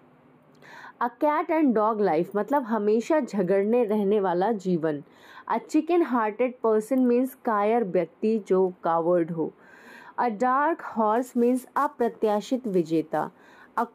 a cat and dog life मतलब हमेशा झगड़ने रहने वाला जीवन a chicken hearted person means कायर व्यक्ति जो कावर्ड हो अ डार्क हॉर्स मीन्स अप्रत्याशित विजेता अ